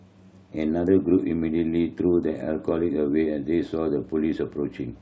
another group immediately threw the alcohol away as they saw the police approaching